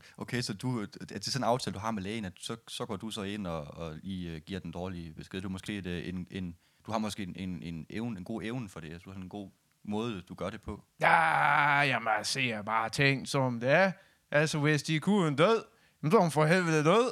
Okay, så du, er det sådan en aftale, du har med lægen, at så, så går du så ind og, og I, uh, øh, giver den dårlige besked? Du, måske et, øh, en, en, du har måske en, en, en, evne, en god evne for det, altså du har en god måde, du gør det på. Ja, se, jeg bare ting, som det er. Altså, hvis de kunne en død, jamen, så hun for helvede død.